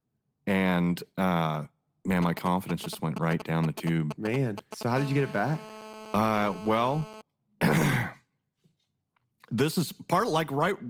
and uh, man, my confidence just went right down the tube. Man, so how did you get it back? Uh, well. this is part of like right